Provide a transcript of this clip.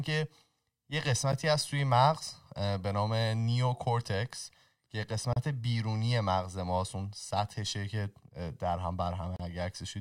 که یه قسمتی از توی مغز به نام نیوکورتکس که قسمت بیرونی مغز ماست اون سطحشه که در هم بر هم اگر عکسش رو